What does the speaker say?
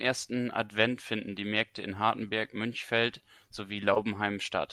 ersten Advent finden die Märkte in Hartenberg-Münchfeld sowie Laubenheim statt.